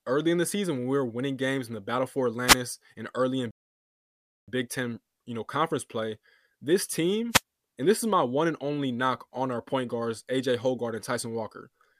early in the season when we were winning games in the battle for Atlantis and early in Big Ten, you know, conference play. This team, and this is my one and only knock on our point guards, AJ Hoggard and Tyson Walker.